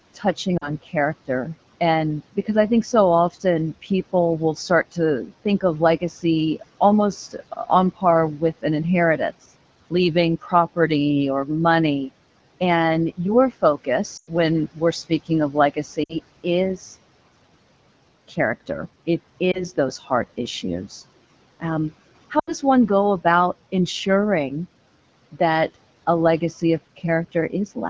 touching on character and because I think so often people will start to think of legacy almost on par with an inheritance, leaving property or money. And your focus when we're speaking of legacy is character, it is those heart issues. Um, how does one go about ensuring that a legacy of character is left?